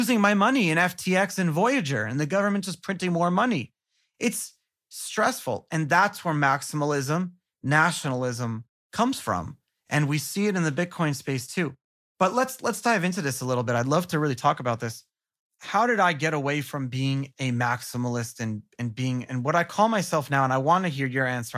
losing my money in FTX and Voyager, and the government just printing more money. It's stressful. And that's where maximalism, nationalism comes from. And we see it in the Bitcoin space too. But let's let's dive into this a little bit. I'd love to really talk about this how did I get away from being a maximalist and and being and what I call myself now and I want to hear your answer